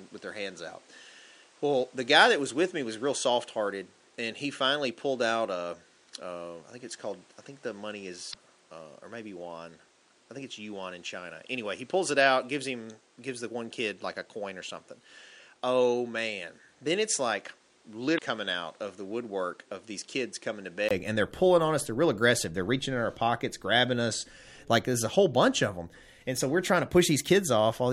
with their hands out. Well, the guy that was with me was real soft hearted and he finally pulled out a, uh, I think it's called, I think the money is uh, or maybe yuan. I think it's yuan in China. Anyway, he pulls it out, gives him gives the one kid like a coin or something. Oh man. Then it's like literally coming out of the woodwork of these kids coming to beg and they're pulling on us. They're real aggressive. They're reaching in our pockets, grabbing us. Like there's a whole bunch of them. And so we're trying to push these kids off, all